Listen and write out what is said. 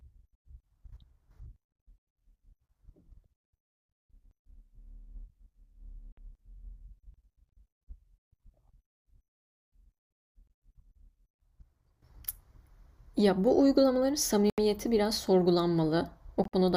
Ya bu uygulamaların samimiyeti biraz sorgulanmalı. O konuda